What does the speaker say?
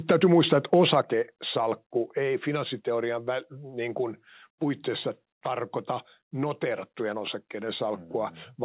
täytyy muistaa, että osakesalkku ei finanssiteorian vä, niin kuin puitteissa tarkoita noterattujen osakkeiden salkkua, mm.